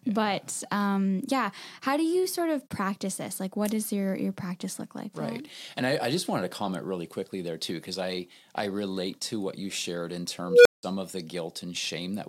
But um, yeah, how do you sort of practice this? Like, what does your your practice look like? Right. That? And I, I just wanted to comment really quickly there too, because I I relate to what you shared in terms some of the guilt and shame that